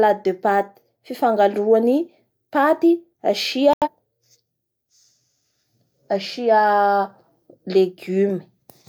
saade de pate, fifangaroan'ny paty asia -asia legume;